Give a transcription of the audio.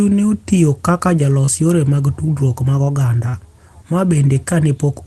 neotio kaka jalos yore mag tudrwok mag oganda. Ma bende kane pok